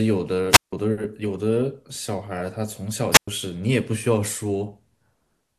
有的的人有的小孩儿他从小是你也不需要说，